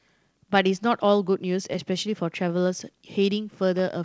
but it's not all good news especially for travellers heading farther